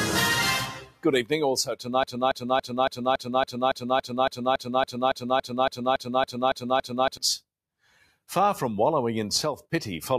Good evening. Also tonight, Gardens. Far from wallowing in self pity